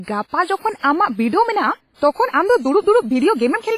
ᱜᱟᱯᱟ ᱡᱚᱠᱷᱚᱱ ᱟᱢᱟᱜ ᱵᱤᱰᱟᱹᱣ ᱢᱮᱱᱟᱜᱼᱟ ᱛᱚᱠᱷᱚᱱ ᱟᱢ ᱫᱚ ᱫᱩᱲᱩᱵ ᱫᱩᱲᱩᱵ ᱵᱷᱤᱰᱤᱭᱳ ᱜᱮᱢᱮᱢ ᱠᱷᱮᱞᱮᱫᱟ